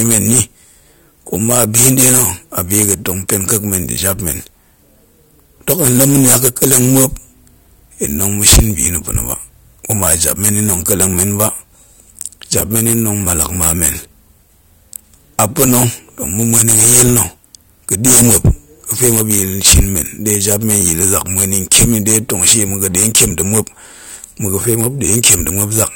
men nni, ku ma binɗe nna̱ a bi ga̱tong pen kek men nda̱ jap men, dok ɗin la ma̱niang ga̱ kelleng muop ɗin tong ma̱shin bi nna̱ pa̱na̱ ba kuma jap men ɗin nong kelleng men ba, jap men ɗin nong mallak ma men, a pa̱na tong ma̱ muen, yi ga̱yil nna̱ ga̱ ɗie muap ga̱fe muop ya̱a̱l shin mmen ɗe jap men ya̱a̱l yi zak muen yi ntien nni ɗe muop tong shieyi ma̱ ga̱ɗe ntiem nda̱ muop, ma̱ ga̱fe muop nɗe ntiem nda̱ muop zak,